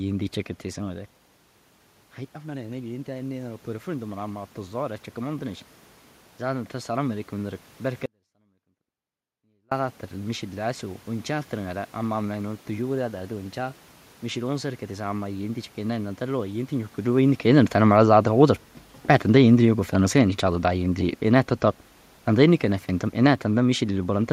yêentii ciki tiisiŋare hêyi amma ara ina yêentigaa înnee niroore tôrofon di mura amma tuzoo ra ciki. Muntu na ši zaadin tir salamakum nirig. Berke laraa tir mîšil laisuu ôljaa tiriŋare ammaa mura nuu tûjur wudurugaa dagirdi ôljaa mîšil ũũzer kee tiisiŋare amma yêetii cikii ini ai ninda lugaa yêentii ncikuu luga înni kee nir tani mura ru zaadin mudur. Ai tinda yêendirii jikuu furãse ini caadintu daa yêendirii jiki. Ini ai toto indai înni keene ru fintum? Ini ai tinda mîšil burantir